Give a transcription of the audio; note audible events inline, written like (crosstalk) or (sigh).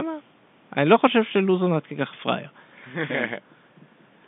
מה? אני לא חושב שלוזון עד כך פראייר. (laughs)